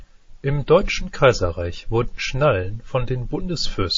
Im Deutschen Kaiserreich wurden Schnallen von den Bundesfürsten